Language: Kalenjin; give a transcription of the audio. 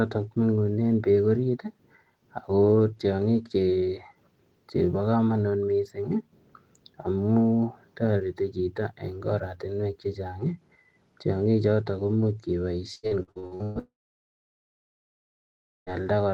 chemengunee peek orit ako imuchii kepaisheen koeek ngweek anan kealda kenyor